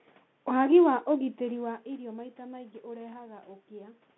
Wagi wa ũgitĩri wa irio maita maingĩ ũrehaga ũkĩa